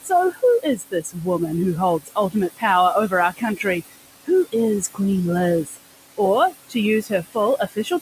So, who is this woman who holds ultimate power over our country? Who is Queen Liz? Or, to use her full official